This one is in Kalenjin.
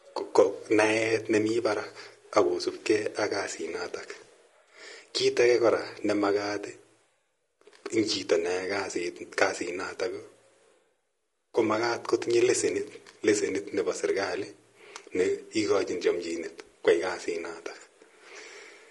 naet nemi parak ak kosup gei ak kasinoton. Kiit age kora ne makata eng' chito ne yae kasinotok i, ko makat kotinye lesenit nepo serkali na ikachin chamchinet koyai kasinotok.